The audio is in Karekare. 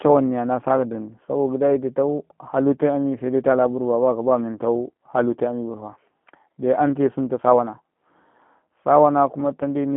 cawanniya nasak ɗonni saboka ɡiɗai ɗitau halittai ami saidai tala burba baya kaba mentau halittai ami bai ɗai ante sinta sawana sawana kuma ɗitau